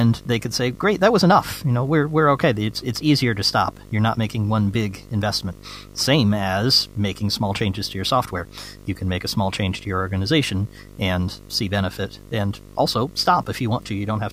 And they could say, great, that was enough. You know, we're we're okay. It's it's easier to stop. You're not making one big investment. Same as making small changes to your software. You can make a small change to your organization and see benefit, and also stop if you want to. You don't have